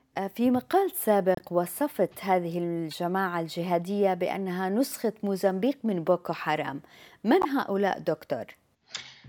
في مقال سابق وصفت هذه الجماعة الجهادية بأنها نسخة موزمبيق من بوكو حرام من هؤلاء دكتور؟